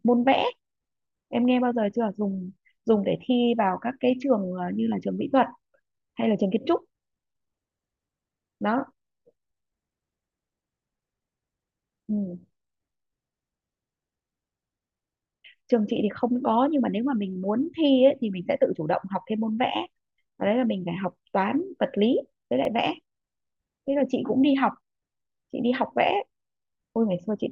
môn vẽ em nghe bao giờ chưa dùng dùng để thi vào các cái trường ờ, như là trường mỹ thuật hay là trường kiến trúc đó ừ. trường chị thì không có nhưng mà nếu mà mình muốn thi ấy, thì mình sẽ tự chủ động học thêm môn vẽ và đấy là mình phải học toán vật lý với lại vẽ thế rồi chị cũng đi học chị đi học vẽ ôi ngày xưa chị